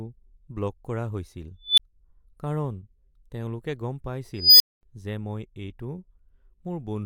block কৰা হৈছিল কাৰণ তেওঁলোকে গম পাইছিল যে মই এইটো মোৰ